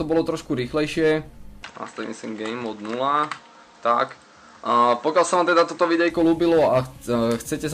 to bolo trošku rýchlejšie, nastavím si game od 0, tak. Uh, pokiaľ sa vám teda toto videjko ľúbilo a uh, chcete sa